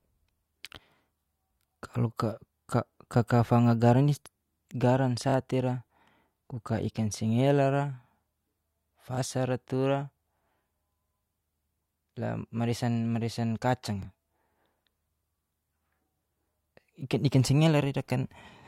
Kalo kaka fanga garan, garan sati'ra kuka ikan senghelara fasaratura la marisan marisan kacang'a. Ikan-ikan senghelara